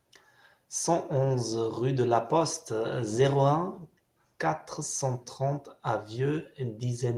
cent onze rue de la Poste, zéro un, quatre cent trente à Vieu-d'Izenave